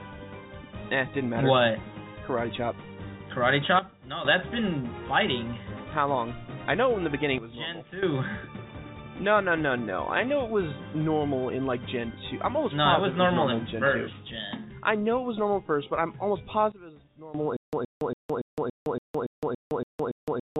Eh, didn't matter. What? Karate chop. Karate chop? No, that's been fighting. How long? I know in the beginning it was Gen normal. 2. No, no, no, no. I know it was normal in like Gen 2. I'm almost no, it was normal, it was normal in, in Gen first 2. Gen. I know it was normal first, but I'm almost positive it was normal in